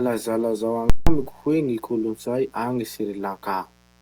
lazalazao agnamiko hoe ny kolotsay agny Sri Lanka?